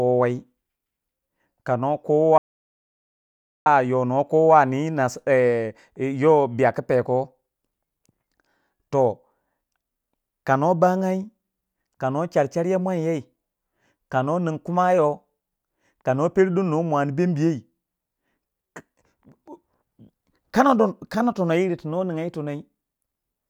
kowe kanuwa kowe aa yonuwa kowa ani ẹ nii yoh biyau ku peko. toh ka nuwa bangya ka nor shar shariye mwan yai ka nonin kuma yo ka pero don kana mwani bembiye kana don kana tono yirri tu no nyingya yi tonoi